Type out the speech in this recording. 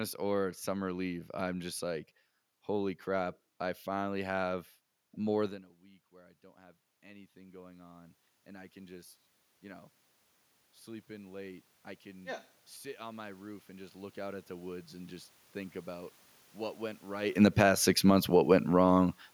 or summer leave. I'm just like, holy crap! I finally have more than a week where I don't have anything going on, and I can just, you know, sleep in late. I can yeah. sit on my roof and just look out at the woods and just think about what went right in the past six months, what went wrong,